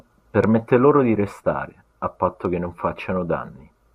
permette loro di restare a patto che non facciano danni.